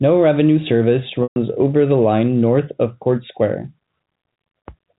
No revenue service runs over the line north of Court Square.